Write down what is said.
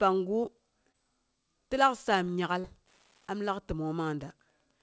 panggu ti lak saam nyak al, amlak təmong man da,